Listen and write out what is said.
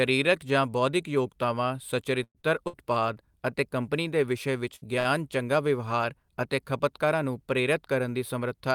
ਸਰੀਰਕ ਜਾਂ ਬੌਧਿਕ ਯੋਗਤਾਵਾਂ ਸਚੱਰਿਤਰ ਉਤਪਾਦ ਅਤੇ ਕੰਪਨੀ ਦੇ ਵਿਸ਼ੇ ਵਿੱਚ ਗਿਆਨ ਚੰਗਾ ਵਿਵਹਾਰ ਅਤੇ ਖਪਤਕਾਰਾਂ ਨੂੰ ਪ੍ਰੇਰਤ ਕਰਨ ਦੀ ਸਮਰੱਥਾ